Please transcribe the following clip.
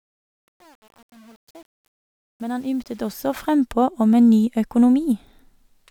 Ikke bare at han holdt kjeft, men han ymtet også frempå om en ny økonomi.